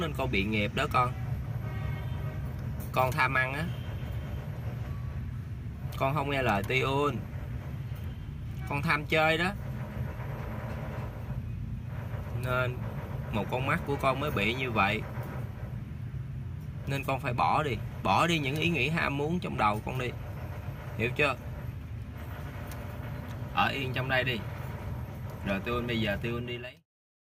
nên con bị nghiệp đó con con tham ăn á con không nghe lời Tiun con tham chơi đó nên một con mắt của con mới bị như vậy nên con phải bỏ đi bỏ đi những ý nghĩ ham muốn trong đầu con đi hiểu chưa ở yên trong đây đi rồi tôi bây giờ tôi đi lấy hộp